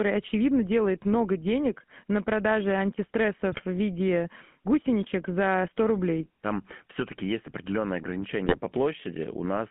очевидно, делает много денег на продаже антистрессов в виде гусеничек за 100 рублей. Там все-таки есть определенное ограничение по площади. У нас